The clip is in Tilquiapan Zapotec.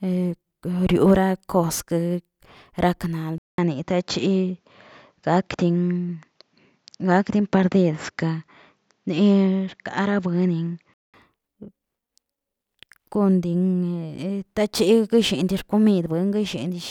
heriora koske raknaldaa chi, gakdin gakdin pardi ska ni rkabuenin, kondin tacheggueshigue xkomidb guesheni